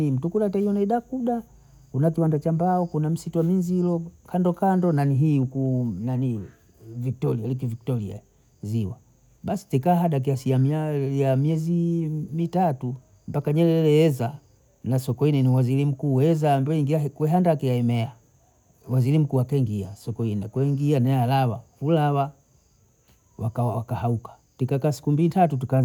mtukula twaiona hida kuda, kuna kiwanja cha mbao, kuna msitu wa mizilo kandondo nanihii huku nanii Viktoria leki viktoria ziwa, basi teka hada kiasi ya miayo ya miezi mitatu mpaka Nyerere yeza na sokoine niwa waziri mkuu weza ndo ingia heku handaki aemea, waziri mkuu akaingia sokoine, kuingia naye halawa hehawa wakawauka, tikakaa siku mbili tatu tikaanza